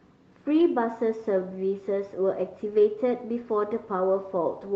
free bus services were activated before the power fault to